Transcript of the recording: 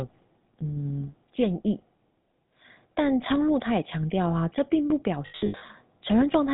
嗯建议。但苍鹭他也强调啊，这并不表示承认状态